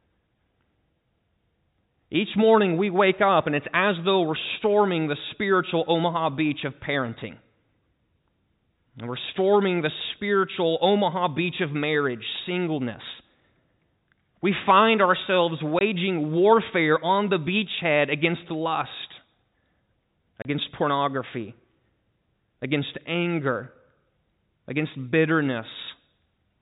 Each morning we wake up and it's as though we're storming the spiritual Omaha beach of parenting. And we're storming the spiritual Omaha beach of marriage, singleness. We find ourselves waging warfare on the beachhead against lust, against pornography, against anger, against bitterness,